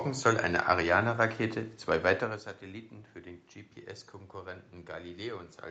soll eine Ariane-Rakete zwei weitere Satelliten für den GPS-Konkurrenten Galileo ins All